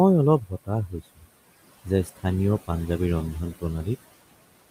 মই অলপ হতাশ হৈছো যে স্থানীয় পঞ্জাবী ৰন্ধনপ্ৰণালীত